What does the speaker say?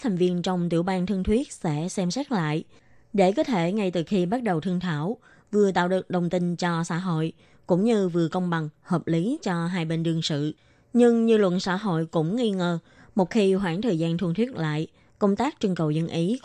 thành viên trong tiểu ban thương thuyết sẽ xem xét lại để có thể ngay từ khi bắt đầu thương thảo vừa tạo được đồng tình cho xã hội cũng như vừa công bằng, hợp lý cho hai bên đương sự. Nhưng như luận xã hội cũng nghi ngờ một khi khoảng thời gian thương thuyết lại, công tác trưng cầu dân ý